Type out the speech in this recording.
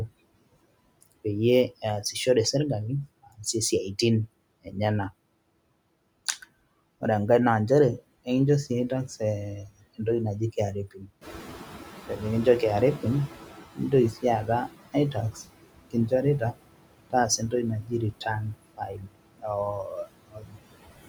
kop peyie eyasishore sirkali aasie isiaitin enyena ore enkae nanchere ekincho sii itax entoki naji KRA pin ore pekincho KRA pin nintoki sii aata itax kinchorita taasa entoki naji return file or